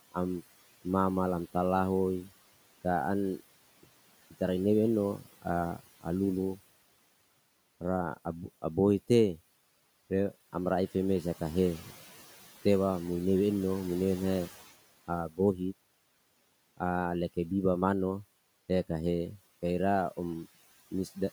Am mama lam tala hoi ka ita ra inei eno a alulu ra aboite am raife me saka he tewa mui nue eno, mui neun he abohit, aleke biba mano eka hekai ra om nisda